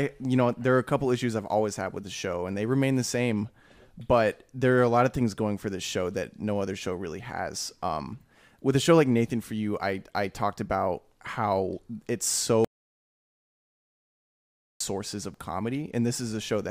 i you know there are a couple issues i've always had with the show and they remain the same but there are a lot of things going for this show that no other show really has um, with a show like nathan for you i i talked about how it's so sources of comedy and this is a show that